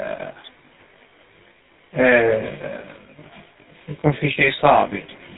ما يبى تغيير.